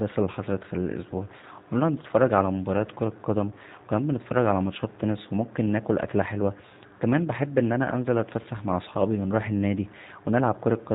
اللى حصلت خلال الاسبوع و نقعد نتفرج على مباراة كرة قدم و كمان بنتفرج على ماتشات تنس وممكن ناكل اكله حلوه وكمان بحب ان انا انزل اتفسح مع صحابى و نروح النادى و نلعب كورة